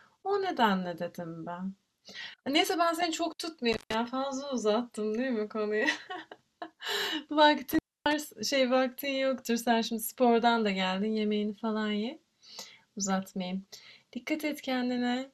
O nedenle dedim ben. Neyse ben seni çok tutmayayım ya. Fazla uzattım değil mi konuyu? Vaktin şey vaktin yoktur. Sen şimdi spordan da geldin. Yemeğini falan ye. Uzatmayayım. Dikkat et kendine.